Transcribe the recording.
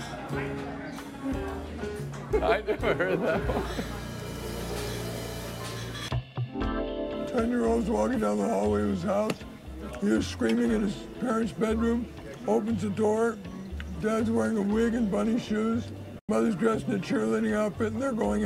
I never heard that one. Ten-year-old's walking down the hallway of his house. He was screaming in his parents' bedroom, opens the door. Dad's wearing a wig and bunny shoes. Mother's dressed in a cheerleading outfit, and they're going